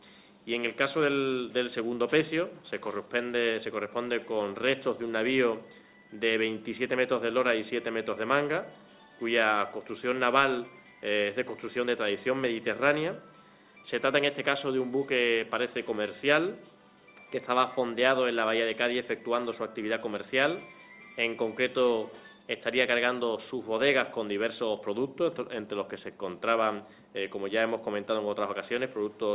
Y en el caso del, segundo pecio, se corresponde, con restos de un navío de 27 metros de lora y 7 metros de manga, cuya construcción naval eh, es de construcción de tradición mediterránea. Se trata en este caso de un buque, parece comercial, que estaba fondeado en la Bahía de Cádiz efectuando su actividad comercial. En concreto, estaría cargando sus bodegas con diversos productos, entre los que se encontraban, eh, como ya hemos comentado en otras ocasiones, productos